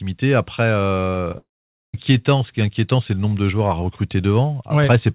l'intimité. Après, inquiétant Ce qui est inquiétant, c'est le nombre de joueurs à recruter devant. Après, c'est